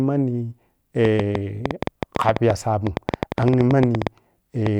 manni eh